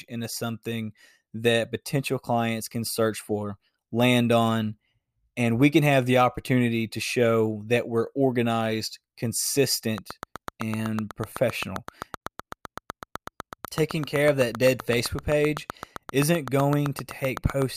into something that potential clients can search for, land on, and we can have the opportunity to show that we're organized, consistent, and professional. Taking care of that dead Facebook page isn't going to take posting